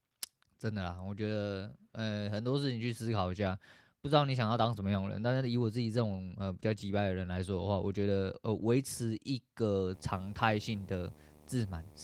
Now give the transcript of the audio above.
真的啊，我觉得呃很多事情去思考一下。不知道你想要当什么样的人，但是以我自己这种呃比较急败的人来说的话，我觉得呃维持一个常态性的自满，是因